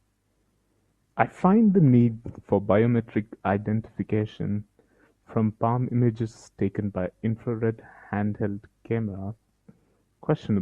I find the need for biometric identification from palm images taken by infrared handheld camera questionable.